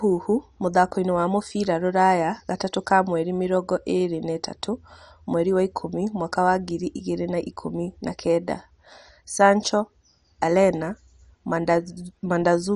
Mũhuhu, mũthakoini wa mũbĩra rũraya, gatatũ ka mweri mĩrongo ĩrĩ na ĩtatũ, mweri wa ikũmi, mwaka wa ngiri igĩrĩ na ikũmi na kenda:Sancho, Alena, Mandzukic,